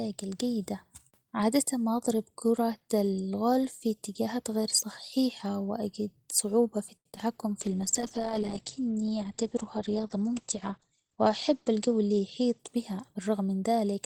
الجيدة، عادةً ما أضرب كرة الغولف في اتجاهات غير صحيحة وأجد صعوبة في التحكم في المسافة لكني أعتبرها رياضة ممتعة وأحب الجو اللي يحيط بها بالرغم من ذلك